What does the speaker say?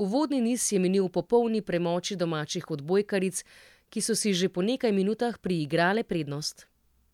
Uvodni niz je minil v popolni premoči domačih odbojkaric, ki so si že po nekaj minutah priigrale prednost.